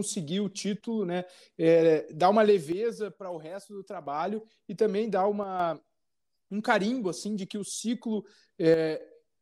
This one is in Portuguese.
conseguir o título, né? É, dá uma leveza para o resto do trabalho e também dá uma, um carimbo assim de que o ciclo é,